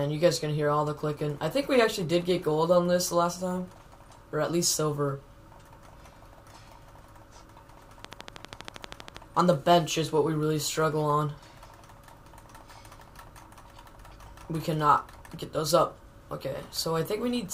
you guys can hear all the clicking. I think we actually did get gold on this last time, or at least silver. On the bench is what we really struggle on. We cannot get those up. Okay, so I think we need